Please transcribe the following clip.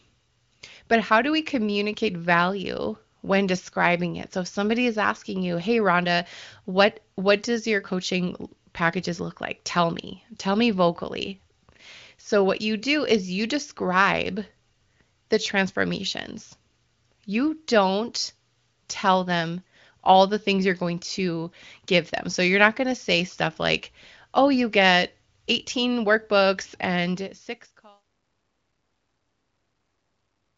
But how do we communicate value when describing it. So if somebody is asking you, "Hey Rhonda, what what does your coaching packages look like? Tell me. Tell me vocally." So what you do is you describe the transformations. You don't tell them all the things you're going to give them. So you're not going to say stuff like, "Oh, you get 18 workbooks and 6 calls and